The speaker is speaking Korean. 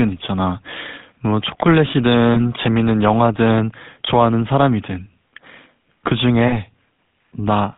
있잖아. 뭐 초콜릿이든 재밌는 영화든 좋아하는 사람이든 그 중에 나